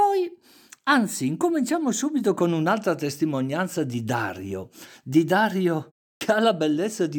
poi... Anzi, incominciamo subito con un'altra testimonianza di Dario, di Dario che ha la bellezza di